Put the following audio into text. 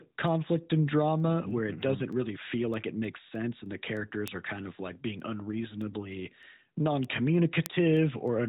conflict and drama mm-hmm, where it mm-hmm. doesn't really feel like it makes sense and the characters are kind of like being unreasonably non-communicative or